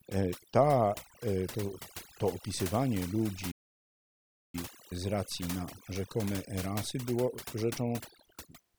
E, ta, e, to, to opisywanie ludzi z racji na rzekome rasy było rzeczą